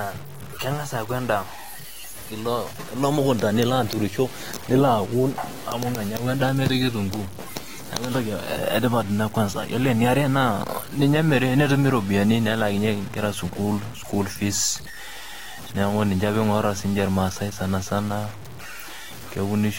kengas aaku endaa . Ilo emukunta nilo aturisho , nilo aun amu menyau endaa metii kitunguu , niaku entoki etipat ina kwanza. Yiolo eniare , ninye emiri , netumi iropiyiani , nelaakinyieki inkera sukuul, school fees, niaku ninche ake ingorita siniche irmaasae sanasana . Keunishoi